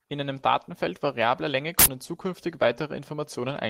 In einem Datenfeld variabler Länge können zukünftig weitere Informationen